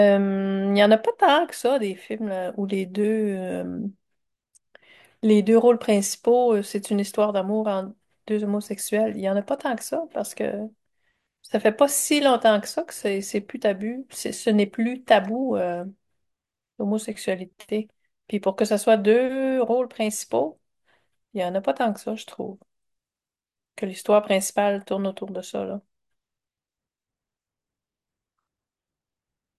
Euh, Il y en a pas tant que ça, des films là, où les deux... euh, Les deux rôles principaux, euh, c'est une histoire d'amour entre deux homosexuels. Il n'y en a pas tant que ça parce que ça fait pas si longtemps que ça que c'est c'est plus tabou. C'est- Ce n'est plus tabou, euh, l'homosexualité. Puis pour que ce soit deux rôles principaux, il n'y en a pas tant que ça, je trouve. Que l'histoire principale tourne autour de ça, là.